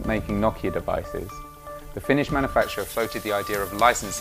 making Nokia devices, the Finnish manufacturer floated the idea of licensing